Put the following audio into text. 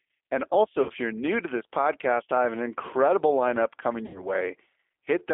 And also, if you're new to this podcast, I have an incredible lineup coming way. Hit